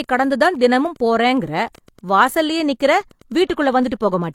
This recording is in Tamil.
கடந்துதான் தினமும் போறேங்கற... வாசல்லயே நிக்கறே, வீட்டுக்குள்ள வந்துட்டு போகமாட்டியா?